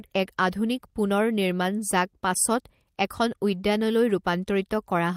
এক আধুনিক পুনৰ্নিমান যাক পাছত এখন উদ্যানলৈ ৰূপান্তৰিত কৰা